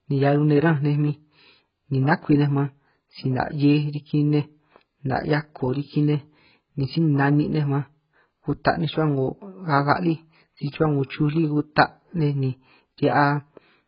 ni hia rune ránj nej min ni nakwi nej man si 'na' hiej riki nej 'na' hiako riki nej, ni síj ni na'nin' nej man uta' nej chuhua 'ngo kaka' lí si chuhua 'ngo ruj lí guta' nej ni rihia,